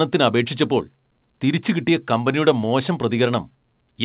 അപേക്ഷിച്ചപ്പോൾ, തിരിച്ചു കിട്ടിയ കമ്പനിയുടെ മോശം പ്രതികരണം